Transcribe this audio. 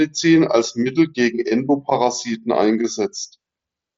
als Mittel gegen Endoparasiten eingesetzt.